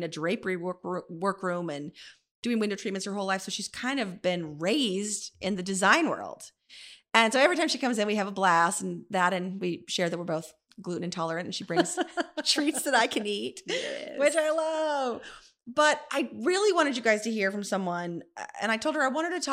a drapery workroom and doing window treatments her whole life. So she's kind of been raised in the design world. And so every time she comes in, we have a blast and that, and we share that we're both gluten intolerant and she brings treats that I can eat, yes. which I love. But I really wanted you guys to hear from someone uh, and I told her I wanted to